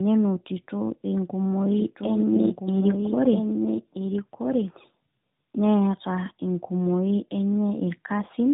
nenotito enkumoyu enye erikore, neeta enkumoyu enye irkasin,